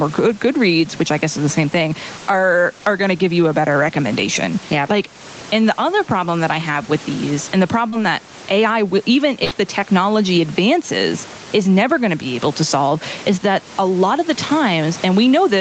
or Good Goodreads, which I guess is the same thing, are are going to give you a better recommendation. Yeah, like. And the other problem that I have with these, and the problem that AI will, even if the technology advances, is never going to be able to solve is that a lot of the times, and we know